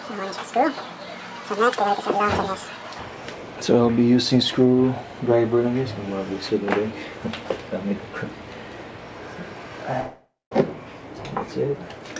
so I'll be using screwdriver na guys. Kung mga bigso na rin. Gamit That's it.